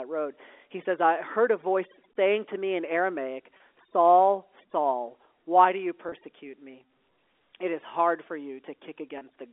road. He says, I heard a voice saying to me in Aramaic, Saul, Saul, why do you persecute me? It is hard for you to kick against the